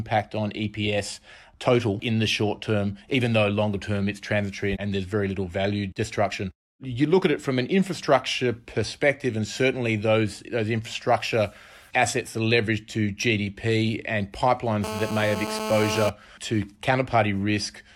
impact on EPS total in the short term, even though longer term it's transitory and there's very little value destruction. You look at it from an infrastructure perspective, and certainly those, those infrastructure assets that are leveraged to GDP and pipelines that may have exposure to counterparty risk.